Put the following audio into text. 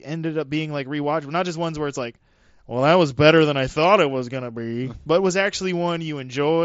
ended up being like rewatchable. Not just ones where it's like, well, that was better than I thought it was going to be, but was actually one you enjoyed,